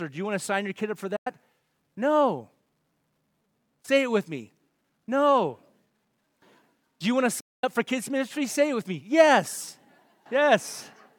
or do you want to sign your kid up for that? No. Say it with me. No. Do you want to sign up for kids' ministry? Say it with me. Yes. Yes.